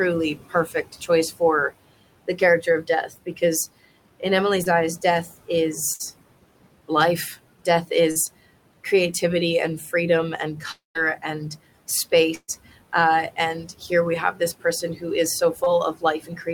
truly perfect choice for the character of Death because, in Emily's eyes, Death is life. Death is creativity and freedom and color and space. Uh, and here we have this person who is so full of life and